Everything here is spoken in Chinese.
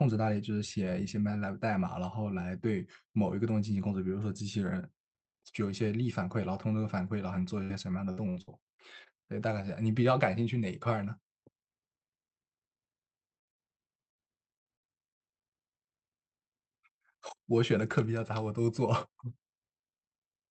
控制大类就是写一些 MATLAB 代码，然后来对某一个东西进行控制，比如说机器人具有一些力反馈，然后通过这个反馈，然后你做一些什么样的动作。对，大概是这样。你比较感兴趣哪一块呢？我选的课比较杂，我都做。